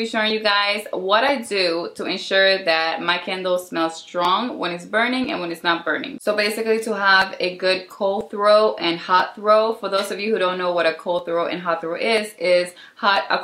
showing you guys what I do to ensure that my candle smells strong when it's burning and when it's not burning. So basically to have a good cold throw and hot throw. For those of you who don't know what a cold throw and hot throw is, is hot. a